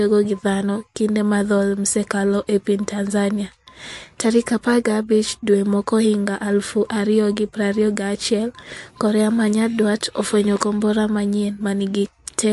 gi dhano kinde mathoth msekalo e piny Tanzania. Tarik 15 dwe mokwongohiga 2021 korea manyandwat ofwenyo kombora manyien manigi